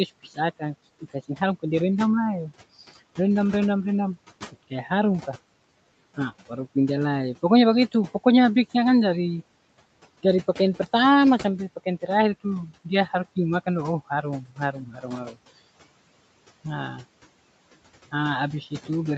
su pisah akang. Ih kaya seng harum ka, dia rendam lai. Rendam rendam rendam, ih kaya harum kah, nah baru pindah lai. Pokonya bagitu, pokonya biking akang dari, dari pakean pertama sampe pakean terakhir tu dia harus cium akang do, oh harum harum harum harum. Nah ha abis itu